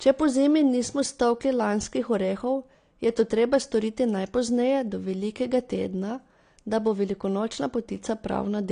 Če pozimi nismo stolkli lanskih orehov, je to treba storiti najpozneje do velikega tedna, da bo velikonočna potica prav